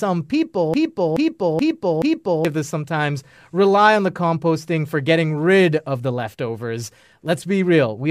some people, of this sometimes, rely on the composting for getting rid of the leftovers. Let's be real, we